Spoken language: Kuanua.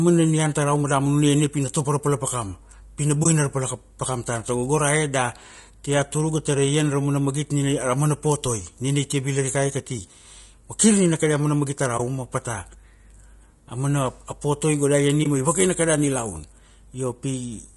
amana nian tara ongor dat mana ian ai topo ra pala pakam, pi na boina ra pala pakam tana, tago rae da tia tur iga tara ian ra aumana magit nina a mana potoi, nina ita bilarakai ika ati, ma kir nina kada mana magit tara auma pata, amana a potoi go da iania ma i vakaina kada nilaun, io pi